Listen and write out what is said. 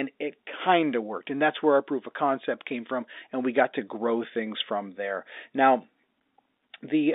it kind of worked. And that's where our proof of concept came from. And we got to grow things from there. Now, the,